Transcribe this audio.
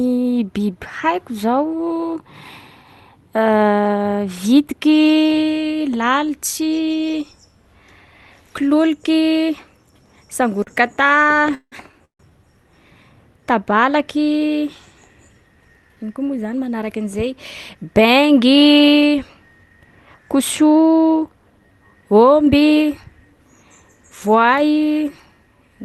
ny biby haiko zao vitiky, lalitsy, kololoky, sangorikatà, tabalaky. Ino koa moa zany manaraka an’zay? Bengy, koso, ômby, voay,